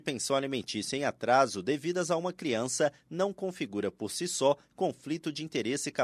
pensão alimentícia em atraso devidas a uma criança não configura por si só conflito de interesse